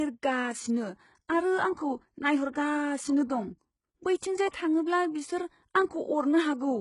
नेरगासिनो आरो आंखौ नायहरगासिनो दं। बैथिंजाय थाङोब्ला बिसोर आंखौ अरनो हागौ।